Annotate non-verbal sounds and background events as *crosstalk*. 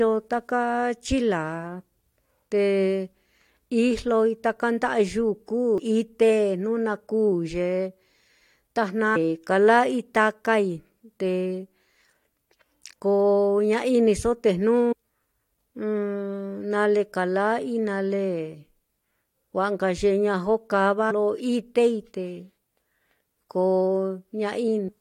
taka chila, te ijloi taka nda'a yuku, ite, jnu na kuu ye tajna'ai kala'ai takai, te ko ña iniso jnu *hesitation* nale kala'ai nale, wa'a nka ye ña jokava lo itei, te ko ña iniso